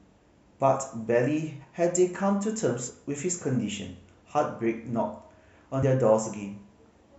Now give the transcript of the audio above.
but barely had they come to terms with his condition heartbreak knocked on their doors again